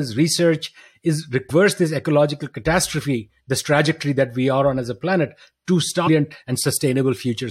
research is required reverse this ecological catastrophe, this trajectory that we are on as a planet, to start resilient and sustainable futures